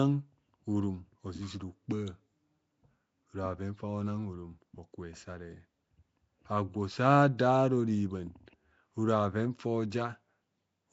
orom ozizira okpo ora bhoven fa bhona orom oku esare agwo sa da aro rebhan ora bhoven foja